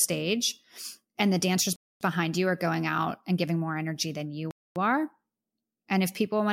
stage and the dancers behind you are going out and giving more energy than you are. And if people want